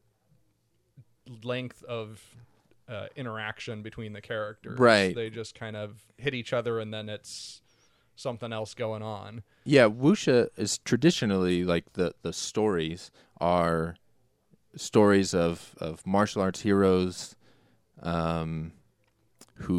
length of uh, interaction between the characters. Right. They just kind of hit each other and then it's something else going on. Yeah, Wuxia is traditionally like the the stories are stories of of martial arts heroes um,